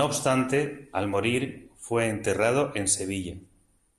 obstante, al morir, fue enterrado en Sevilla.